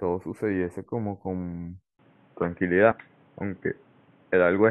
todo sucediese como con tranquilidad, aunque era algo de